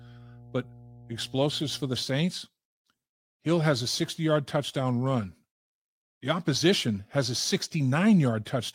But explosives for the Saints. Hill has a 60 yard touchdown run the opposition has a 69 yard touchdown